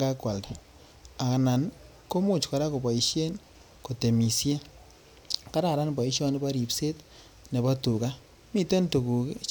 kakwalda anan komuuch kora koboishen kotemishen, kararan boishoni boo ribset Nebo tukaa, miten tukuk